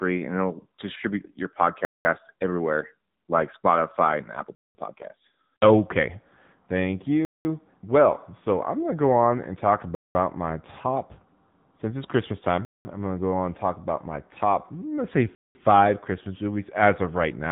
free, and it'll distribute your podcast everywhere, like Spotify and Apple Podcasts. Okay. Thank you. Well, so I'm going to go on and talk about my top, since it's Christmas time, I'm going to go on and talk about my top, I'm going to say five Christmas movies as of right